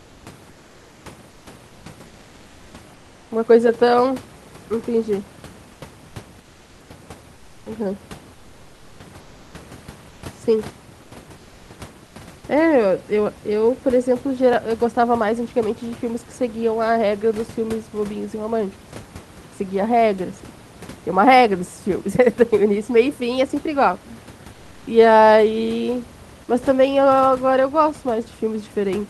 Uma coisa tão. Entendi. Aham. Sim. É, eu, eu, eu, por exemplo, gera- eu gostava mais antigamente de filmes que seguiam a regra dos filmes bobinhos e românticos. Tinha que seguir a regra, assim. Tem uma regra desses filmes. Tem o início, meio e fim, é sempre igual. E aí. Mas também eu- agora eu gosto mais de filmes diferentes,